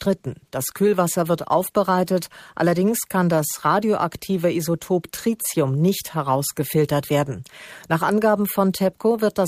umstritten. Das Kühlwasser wird aufbereitet, allerdings kann das radioaktive Isotop Tritium nicht herausgefiltert werden. Nach Angaben von TEPCO wird